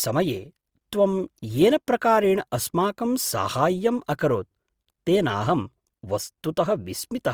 समये त्वं येन प्रकारेण अस्माकं साहाय्यं अकरोत्, तेनाहं वस्तुतः विस्मितः